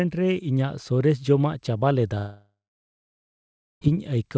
ᱨᱮ ᱤᱧᱟᱹᱜ ᱥᱚᱨᱮᱥ ᱡᱚᱢᱟᱜ ᱪᱟᱵᱟ ᱞᱮᱫᱟ ᱤᱧ ᱟᱹᱭᱠᱟᱹᱣ